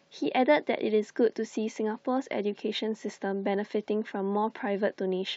he added that IT is good to see Singapore's education system benefiting from more private donations